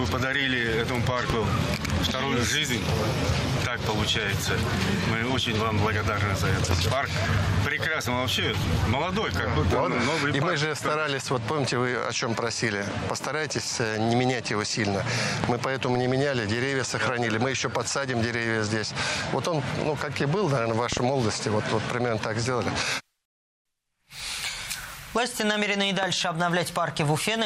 вы подарили этому парку вторую жизнь, так получается. Мы очень вам благодарны за это. Парк прекрасный, вообще молодой, как будто вот. Ну, новый И парк. мы же старались, вот помните, вы о чем просили? Постарайтесь э, не менять его сильно. Мы поэтому не меняли, деревья сохранили. Мы еще подсадим деревья здесь. Вот он, ну, как и был, наверное, в вашей молодости, вот, вот примерно так сделали. Власти намерены и дальше обновлять парки в Уфе. На